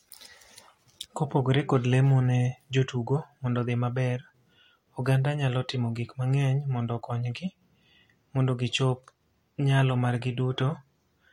Kopogore kod lemo ne jotugo mondo odhi maber, oganda nyalo timo gik mangény mondo okonygi, mondo gichop nyalo margi duto.